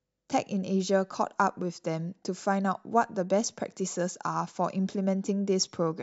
tech in Asia caught up with them to find out what the best practices are for implementing this program